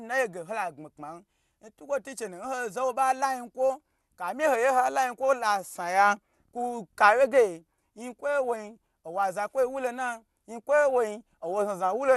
nayi ge holo gbmi kma ntukwo tun ndinu zowa ba la yin kwa kami haye hala yinkwo la sna yu ku ka wje ge yin kwo ye woyin owo zakwoyi wulo wuna yin kwoye woyin awo zna zna wu